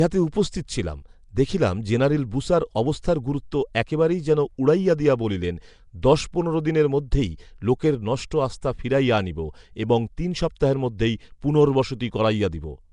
ইহাতে উপস্থিত ছিলাম, দেখিলাম জেনারেল বুসার অবস্থার গুরুত্ব একেবারেই যেন উড়াইয়া দিয়া বলিলেন, দশ পনেরো দিনের মধ্যেই লোকের নষ্ট আস্থা ফিরাইয়া আনিব এবং তিন সপ্তাহের মধ্যেই পুনৰ্ব্বসতি করাইয়া দিব